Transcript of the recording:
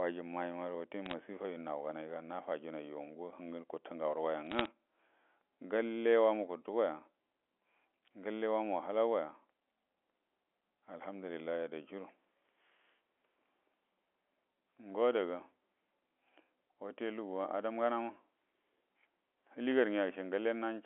waji mai marə wute masifa yunau ganai ga nafajunai yu ngə guttu ngau ro yanga ngalle wamu ghuttugoya ngalle wamu wahala goya alhamdulillahi adachul ngodaga wute luguwa adamgana ma linligarə nya ishe ngalle nanə